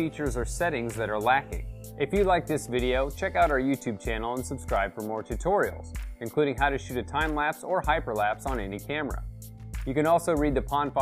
features or settings that are lacking. If you like this video, check out our YouTube channel and subscribe for more tutorials, including how to shoot a time-lapse or hyperlapse on any camera. You can also read the Pond5